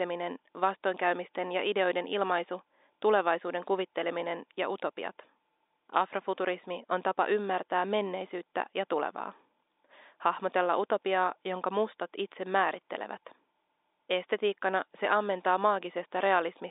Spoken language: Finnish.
vastoinkäymisten ja ideoiden ilmaisu tulevaisuuden kuvitteleminen ja utopiat. Afrofuturismi on tapa ymmärtää menneisyyttä ja tulevaa. Hahmotella utopiaa, jonka mustat itse määrittelevät. Estetiikkana se ammentaa maagisesta realismista,